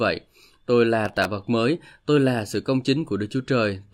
vậy. Tôi là tạo vật mới, tôi là sự công chính của Đức Chúa Trời,